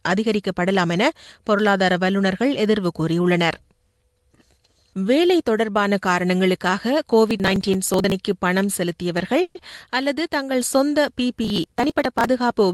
அதிகரிக்கப்படலாம் என பொருளாதார வல்லுநர்கள் எதிர்வு கூறியுள்ளனர் வேலை தொடர்பான காரணங்களுக்காக கோவிட் நைன்டீன் சோதனைக்கு பணம் செலுத்தியவர்கள் அல்லது தங்கள் சொந்த பிபிஇ e தனிப்பட்ட பாதுகாப்பு